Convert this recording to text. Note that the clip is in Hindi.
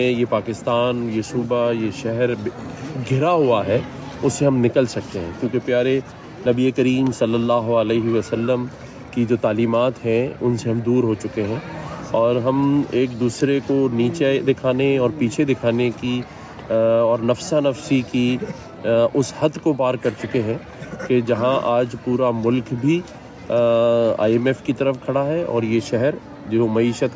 ये पाकिस्तान ये सूबा ये शहर घिरा हुआ है उससे हम निकल सकते हैं क्योंकि प्यारे नबी करीम सल्लल्लाहु अलैहि वसल्लम की जो तालीमात हैं उनसे हम दूर हो चुके हैं और हम एक दूसरे को नीचे दिखाने और पीछे दिखाने की और नफसा नफसी की उस हद को पार कर चुके हैं कि जहां आज पूरा मुल्क भी आईएमएफ की तरफ खड़ा है और ये शहर जो मीशत